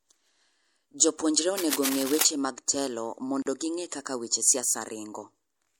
Jopuonjre onego ong'e weche mag telo mondo gi ng'e kaka weche siasa ring'o.